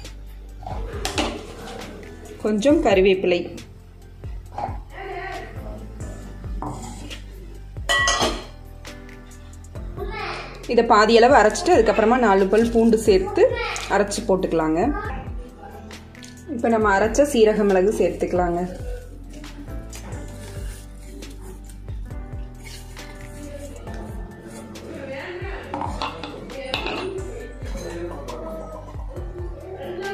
கொஞ்சம் கருவேப்பிலை இதை பாதியளவு அரைச்சிட்டு அதுக்கப்புறமா நாலு பல் பூண்டு சேர்த்து அரைச்சி போட்டுக்கலாங்க இப்போ நம்ம அரைச்ச சீரக மிளகு சேர்த்துக்கலாங்க